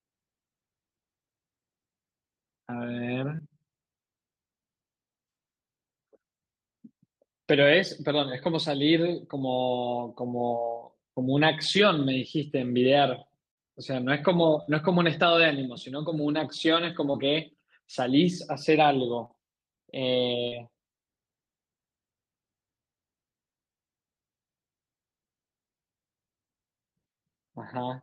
A ver. Pero es, perdón, es como salir como, como, como una acción, me dijiste, envidiar. O sea, no es como, no es como un estado de ánimo, sino como una acción, es como que salís a hacer algo. Eh, ajá.